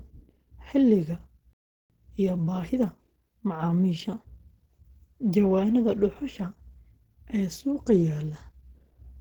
xilliga iyo baahida macaamiisha. Jawaanada dhuxusha ee suuqa yaalla